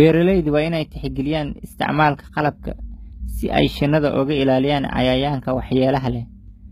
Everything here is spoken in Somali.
Beeralayda waa in ay tixgeliyaan isticmaalka qalabka si ay shinnida uga ilaaliyaan cayayaanka waxyeelada leh.